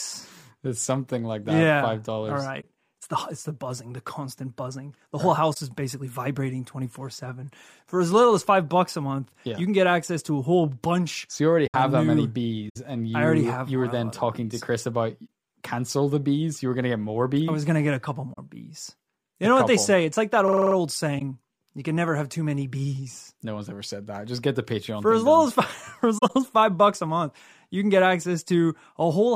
It's something like that. Yeah. Five dollars. All right. It's the it's the buzzing, the constant buzzing. The whole house is basically vibrating twenty four seven. For as little as five bucks a month, yeah. you can get access to a whole bunch. So you already have that new, many bees, and you I already have. You were then talking to Chris about cancel the bees. You were gonna get more bees. I was gonna get a couple more bees. You a know couple. what they say? It's like that old saying: you can never have too many bees. No one's ever said that. Just get the Patreon for as little as five, for as little as five bucks a month. You can get access to a whole